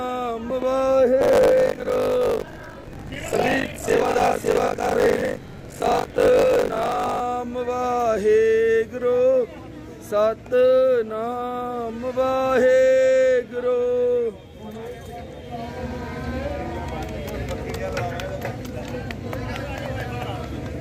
ਵਾਹਿਗੁਰੂ ਸੰਗਤ ਸੇਵਾਦਾਰ ਸੇਵਾ ਕਰ ਰਹੇ ਨੇ ਸਤਨਾਮ ਵਾਹਿਗੁਰੂ ਸਤਨਾਮ ਵਾਹਿਗੁਰੂ